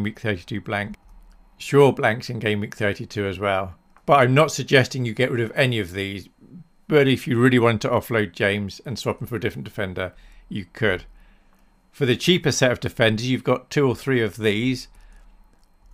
week 32 blank. Shaw, blanks in game week 32 as well. But I'm not suggesting you get rid of any of these. But if you really wanted to offload James and swap him for a different defender, you could. For the cheaper set of defenders, you've got two or three of these.